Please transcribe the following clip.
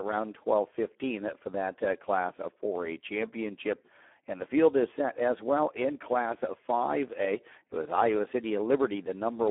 around 12:15 for that uh, Class 4A championship and the field is set as well in Class 5A. It was Iowa City of Liberty, the number